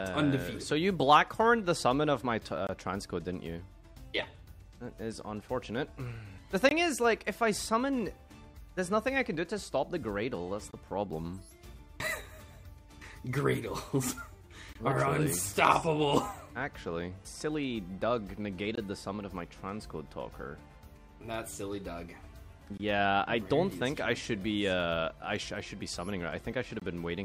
uh, undefeated. So you blackhorned the summon of my t- uh, transcode, didn't you? Yeah. That is unfortunate. The thing is, like, if I summon there's nothing I can do to stop the Graydle, that's the problem. Graydles are unstoppable. Actually, silly Doug negated the summon of my transcode talker. Not silly Doug. Yeah, I don't think I should be. Uh, I, sh I should be summoning. I think I should have been waiting